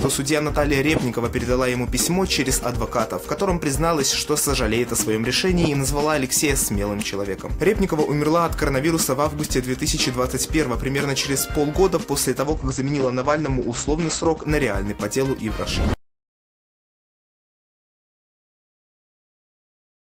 судья Наталья Репникова передала ему письмо через адвоката, в котором призналась, что сожалеет о своем решении и назвала Алексея смелым человеком. Репникова умерла от коронавируса в августе 2021, примерно через полгода после того, как заменила Навальному условный срок на реальный по делу и Ивраша.